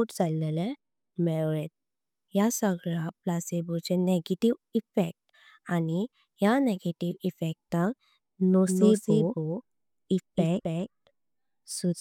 जल्लाले मेलालेट या सगले प्लासेबो चे नेगेटिव इफेक्ट। आनी या नेगेटिव इफेक्ट ताक नोसेबो इफेक्ट